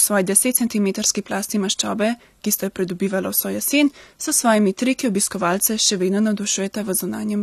svoji desetcentimetrski plasti maščobe, ki sta jo pridobivala vso jesen, s svojimi triki obiskovalce še vedno navdušujeta v zunanjem